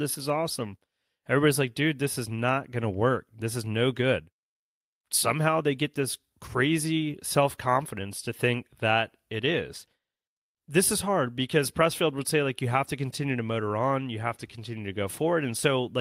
This is awesome. Everybody's like, dude, this is not going to work. This is no good. Somehow they get this crazy self confidence to think that it is. This is hard because Pressfield would say, like, you have to continue to motor on, you have to continue to go forward. And so,